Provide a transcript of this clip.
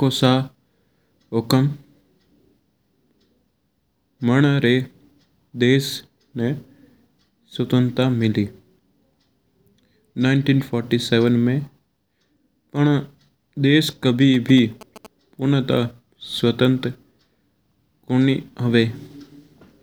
सा हुकम मना री देश मं स्वतंत्रता मिली उन्नीस सौ सैंतालीस में। उणो देश कदी ही पुना स्वतंत्रता कौन हू